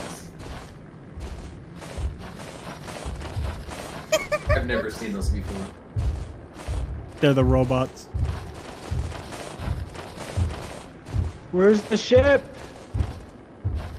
seen those before. They're the robots. Where's the ship?